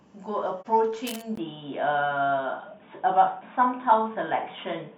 go approaching the uh about some town selection